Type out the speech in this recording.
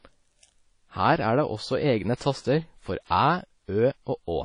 Her er det også egne taster for æ, ø og å.